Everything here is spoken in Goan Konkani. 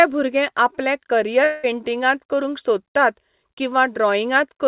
भुरगे आपलें करीयर पेंटिगांत करूंक सोदतात किंवां ड्रॉईंगांत